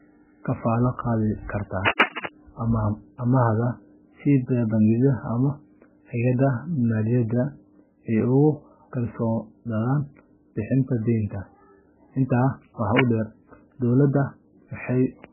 kafaalo qaadi kartaa amaahda si bangiyada ama hay’adaha maaliyadeed ay ugu kalsoonaadaan bixinta deynta. Intaa waxaa dheer, dowladda waxay